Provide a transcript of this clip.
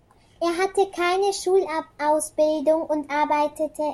Er hatte keine Schulausbildung und arbeitete